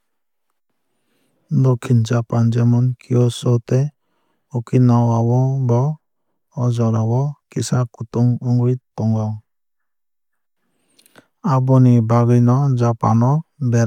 Dokhin japan jemon kyushu tei okinawa o bo o jora o kisa kutung wngwui tongo. Aboni bagwui no japan no